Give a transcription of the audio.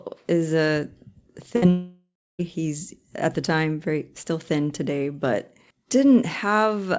is a thin He's at the time very still thin today, but didn't have